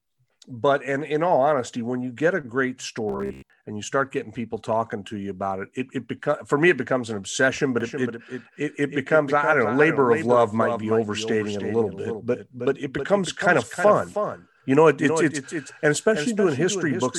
but and in all honesty when you get a great story and you start getting people talking to you about it, it, it becomes for me it becomes an obsession, but it, it it it becomes I don't know labor of love might be overstating it a little bit, but but it becomes kind of fun, you know. It, it's it's and especially doing history books,